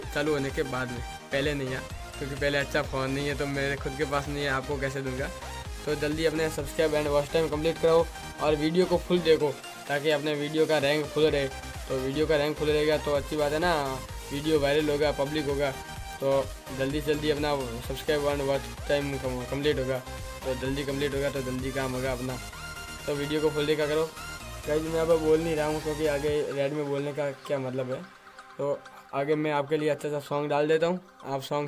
चालू होने के बाद में पहले नहीं है क्योंकि पहले अच्छा फ़ोन नहीं है तो मेरे खुद के पास नहीं है आपको कैसे दूंगा तो जल्दी अपने subscribe and watch time complete कराओ और वीडियो को फुल देखो ताकि अपने वीडियो का रैंक फुल रहे तो वीडियो का रैंक फुल रहेगा तो अच्छी बात है ना वीडियो वायरल होगा पब्लिक होगा तो जल्दी से जल्दी अपना subscribe and watch time complete होगा तो जल्दी कम्प्लीट होगा तो जल्दी काम होगा अपना तो वीडियो को फुल देखा करो कहीं मैं अब बोल नहीं रहा हूँ क्योंकि आगे रेड में बोलने का क्या मतलब है तो आगे मैं आपके लिए अच्छा सा सॉन्ग डाल देता हूँ आप सॉन्ग